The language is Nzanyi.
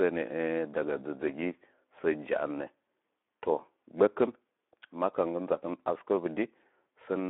sənə'ə diga dzədzəgi hɨchi ja'annə toh gbəkkɨn ma ka nggɨ ndzakɨn asɨkə vɨdi hɨn